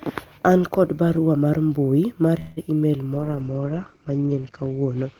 an kod barua mar mbui mar email moro amora manyien kawuono